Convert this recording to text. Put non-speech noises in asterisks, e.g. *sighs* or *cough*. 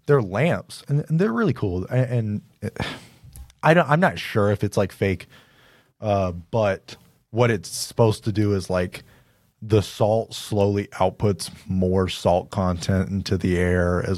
they're lamps and, and they're really cool. And, and, *sighs* I don't. I'm not sure if it's like fake, uh, but what it's supposed to do is like the salt slowly outputs more salt content into the air as